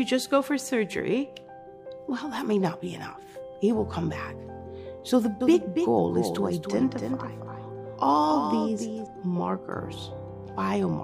just go for surgery, well, that may not be enough. It will come back. So the big goal is to identify all these markers,